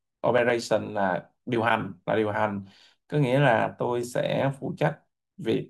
operation là điều hành là điều hành có nghĩa là tôi sẽ phụ trách việc